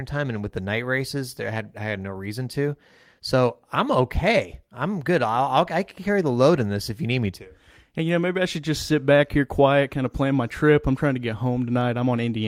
time. And with the night races, there had I had no reason to, so I'm okay. I'm good. I'll, I'll I can carry the load in this if you need me to. And you know, maybe I should just sit back here quiet, kind of plan my trip. I'm trying to get home tonight. I'm on Indiana